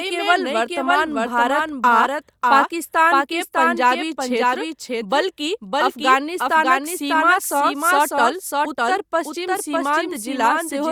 एहिमे नहि केवल वर्तमान भारत आ पाकिस्तान के पंजाबी क्षेत्र, बल्कि अफगानिस्तानक सीमासँ सटल उत्तर पश्चिम सीमान्त जिला सेहो